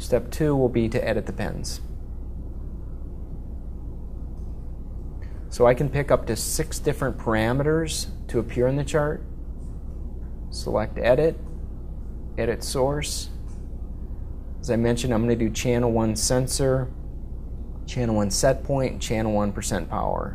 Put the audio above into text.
Step two will be to edit the pens. So I can pick up to six different parameters to appear in the chart. Select Edit, at its source. As I mentioned, I'm going to do channel 1 sensor, channel 1 set point, channel 1% power.